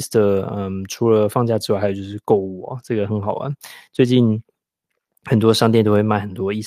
Easter，嗯，除了放假之外，还有就是购物啊，这个很好玩。最近很多商店都会卖很多